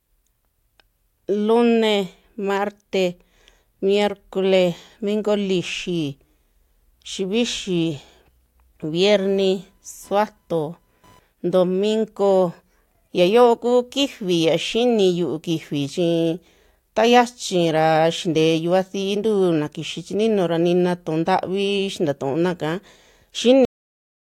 Lune, marte, miercole minko lixi, xivuixi, vierni, suvato, domingo ya yio kuu kifi ya nini yu'u kifi chii ta yachi ra sintee yuvasintu na kixi chininu ra nina tu'u ntavi xintaa tu'una kaa, xiniyana